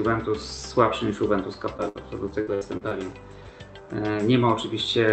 Juventus słabszy niż Juventus Capello, co do tego jestem pewien. E, nie ma oczywiście